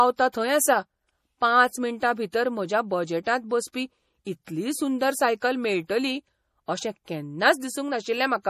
पावतां थंय आसां, पांच मिनटां भितर म्हज्या बजेटांत बसपी इतली सुंदर सायकल मेळटली अशें केन्नाच दिसूंक नाशिल्लें म्हाका.